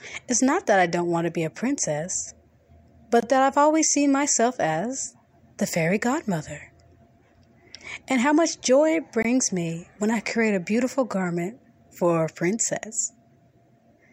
It's not that I don't want to be a princess, but that I've always seen myself as the fairy godmother and how much joy it brings me when I create a beautiful garment for a princess.